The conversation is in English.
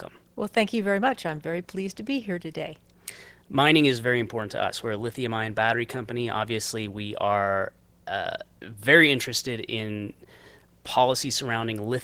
Well, thank you very much. I'm very pleased to be here today. Mining is very important to us. We're a lithium ion battery company. Obviously, we are uh, very interested in policy surrounding